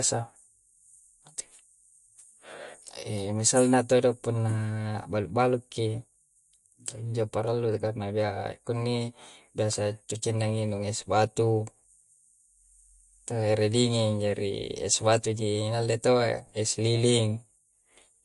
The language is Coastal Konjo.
E misalna todo' punna a'balu-balukki. Injo parallu karna biaa, kunni biasa tucinna nginung es batu, ere dinging jari es batu ji na alle toa, es liling,